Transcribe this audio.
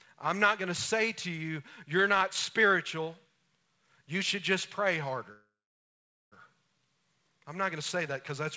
I'm not going to say to you, you're not spiritual, you should just pray harder. I'm not going to say that because that's